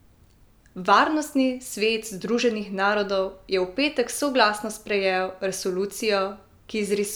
Varnostni svet Združenih narodov je v petek soglasno sprejel resolucijo, ki izrisuje